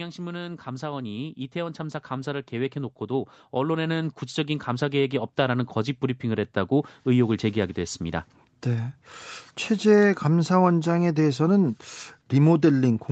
경향신문은 감사원이 이태원 참사 감사를 계획해 놓고도 언론에는 구체적인 감사 계획이 없다라는 거짓 브리핑을 했다고 의혹을 제기하기도 했습니다. 네. 최재 감사원장에 대해서는 리모델링,